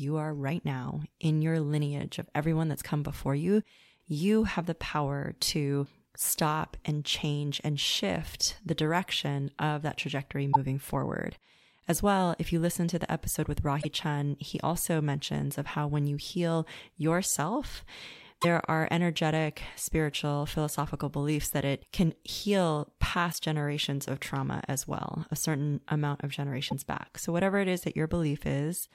you are right now in your lineage of everyone that's come before you, you have the power to stop and change and shift the direction of that trajectory moving forward. As well, if you listen to the episode with Rahi Chan, he also mentions of how when you heal yourself, there are energetic, spiritual, philosophical beliefs that it can heal past generations of trauma as well, a certain amount of generations back. So, whatever it is that your belief is